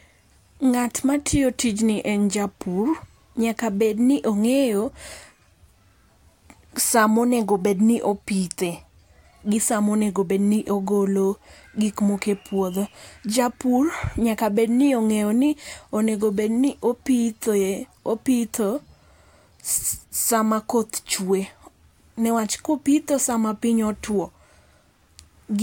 Ng'at matiyo tijni en japur nyaka bed ni ong'eyo saa monego bed ni opithe gi samonego bed ni ogolo gik moke puodho. Japur nyaka bed ni ong'eyo ni onego bed ni opithoe opitho saa ma koth chwe niwach, kopitho sama piny otwo